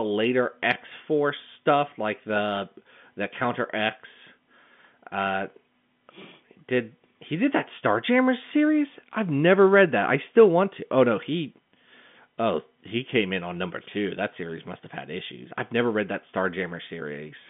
later X Force stuff, like the the Counter X. Uh, did he did that Starjammers series? I've never read that. I still want to. Oh no, he oh he came in on number two. That series must have had issues. I've never read that Starjammer series.